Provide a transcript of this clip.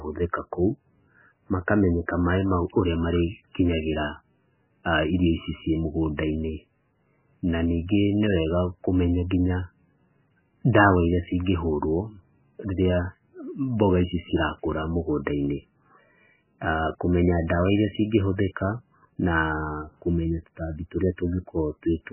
makũhũthĩka kũu, makamenyeka maaĩ mau ũrĩa marĩkinyagĩra irio ici ciĩ mũgũndainĩ, na ningĩ nĩ wega kũmenya nginya ndawa iria cingĩhũrwo rĩrĩa mboga ici cirakũra mũgũndainĩ. Kũmenya ndawa iria cingĩhũthĩka na kũmenya tũtambi tũrĩa tũngĩkorwo twĩ